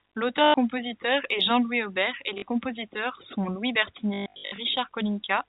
L'auteur-compositeur est Jean-Louis Aubert et les compositeurs sont Louis Bertignac, Richard Kolinka,